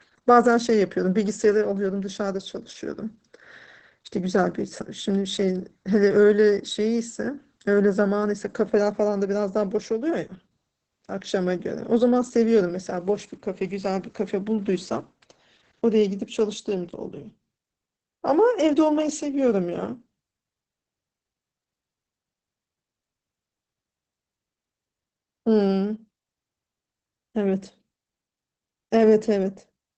Bazen şey yapıyordum, bilgisayarı alıyordum, dışarıda çalışıyordum. İşte güzel bir, sa- şimdi şey, hele öğle şeyi ise, öğle zamanı ise kafeler falan da biraz daha boş oluyor ya akşama göre. O zaman seviyorum mesela boş bir kafe, güzel bir kafe bulduysam oraya gidip çalıştığım da oluyor. Ama evde olmayı seviyorum ya. Hmm, evet. Evet, evet.